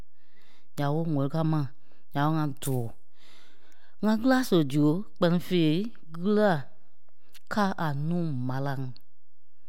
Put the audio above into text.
Nya ɓe wɛli káa mai nya ɓe tɔɔ. ŋa ɣîla sìɣe zu kpɛ́ni fêi ɣîla káa a nuu m̀arâ.